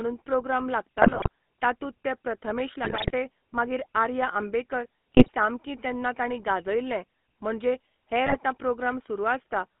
म्हणून प्रोग्राम लागतालो तातूंत ते प्रथमेश लगाटे मागीर आर्या आंबेकर ही सामकीं तेन्ना तांणी गाजयल्लें म्हणजे हेर आतां प्रोग्राम सुरू आसता